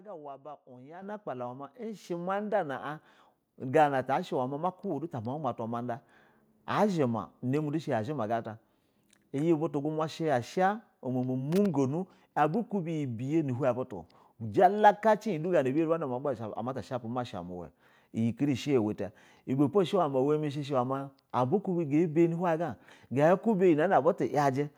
ba uyani akpala ma ishi ma ku ba gana tum au ma athla ada, azhu ma ina mi du shy a zhu ma gana ata iyi butu gumu i she ya sha umomigonu abu kubi lyi biye nu uhe butu jalaka ci in ilu ma shapi in ama ta shapi ma sha muwe. I yi kari shi iyi uhle ta abu kubi uhla mi kari yashi ta abu kubi ga bani hani gag a barii ga kuba iyyi bye izha